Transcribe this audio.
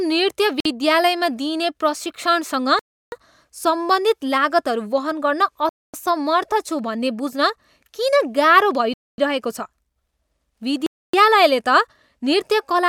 नृत्य विद्यालयमा दिइने प्रशिक्षणसँग सम्बन्धित लागतहरू वहन गर्न असमर्थ छु भन्ने बुझ्न किन गाह्रो भइरहेको छ? विद्यालयले त नृत्य